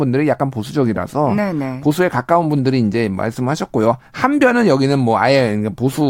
분들이 약간 보수적이라서 네네. 보수에 가까운 분들이 이제 말씀하셨고요. 한변은 여기는 뭐 아예 보수